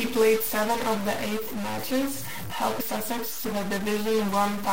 played seven of the eight matches, helping Sussex to the Division one